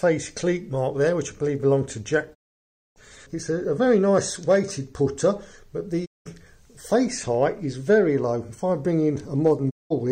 face cleek mark there which I believe belonged to Jack It's a, a very nice weighted putter but the face height is very low. If I bring in a modern ball